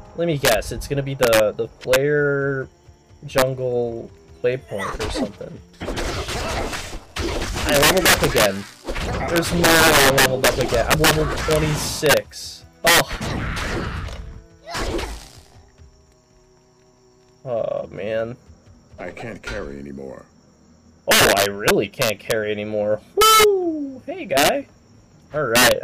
Let me guess, it's gonna be the, the Flayer jungle waypoint or something. I leveled up again. There's no way I leveled up again. I'm level 26. Oh. Oh, man. I can't carry anymore. Oh, I really can't carry anymore. Woo! Hey, guy. Alright,